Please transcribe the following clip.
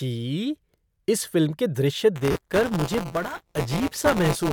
छी! इस फ़िल्म के दृश्य देख कर मुझे बड़ा अजीब सा महसूस